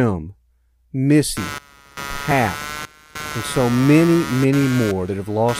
Jim, Missy, Pat, and so many, many more that have lost